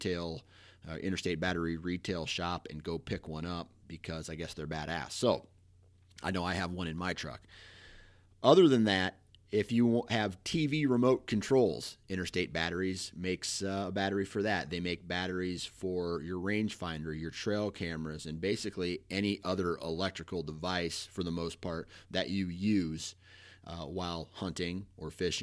retail, uh, interstate battery retail shop and go pick one up because I guess they're badass. So, I know I have one in my truck. Other than that, if you have TV remote controls, Interstate Batteries makes uh, a battery for that. They make batteries for your rangefinder, your trail cameras, and basically any other electrical device for the most part that you use uh, while hunting or fishing